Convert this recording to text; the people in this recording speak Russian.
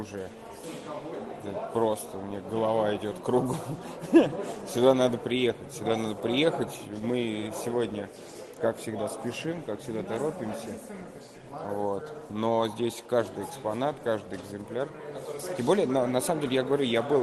оружия. Это просто, у меня голова идет кругом. Сюда надо приехать, сюда надо приехать. Мы сегодня как всегда спешим, как всегда торопимся. Вот. Но здесь каждый экспонат, каждый экземпляр. Тем более, на, на самом деле, я говорю, я был